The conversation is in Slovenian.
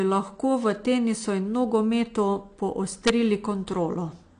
bi lahko v tenisu in nogometu poostrili kontrolo.